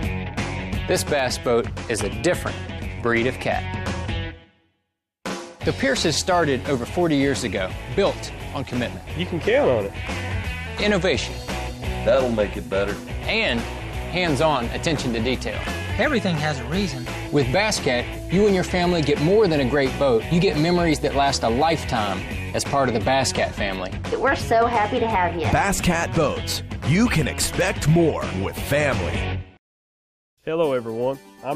This bass boat is a different breed of cat. The Pierces started over 40 years ago, built on commitment. You can count on it. Innovation. That'll make it better. And hands-on attention to detail. Everything has a reason. With Basscat, you and your family get more than a great boat. You get memories that last a lifetime as part of the Basscat family. We're so happy to have you. Basscat Boats. You can expect more with family. Hello everyone, I'm